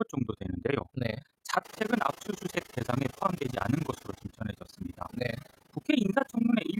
정도 되는데요. 네. 자택은 압수수색 대상에 포함되지 않은 것으로 짐천해졌습니다. 네. 국회 인사청문회